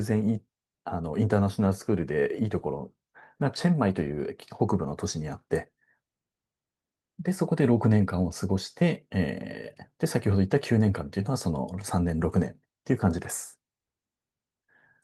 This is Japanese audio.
然い、あの、インターナショナルスクールでいいところがチェンマイという北部の都市にあって、で、そこで6年間を過ごして、えー、で、先ほど言った9年間っていうのはその3年、6年っていう感じです。